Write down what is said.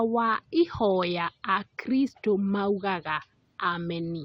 wa ihoya akristo maugaga Ameni